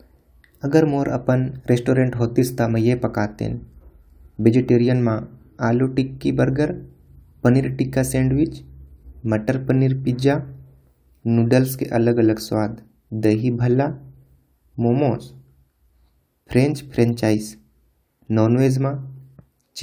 अगर मोर रेस्टोरेंट होतिश तो मे ए पाकतें वेजिटेरियन म। Aloo tikki, burger, paneer tikka, sandwich, matar paneer, pizza. Noodles के अलग अलग स्वाद dahi bhalla, momos, french franchise. Nonveg म